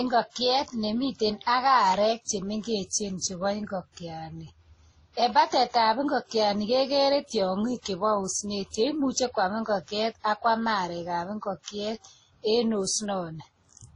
ingokiet nemiten ak arek che mengechen che bo ingokiani eng batetab ingokiani kekere tiongik che bo osinet che imuche kwam ingokiet anan kwam arekab ingokiet eng osinoni.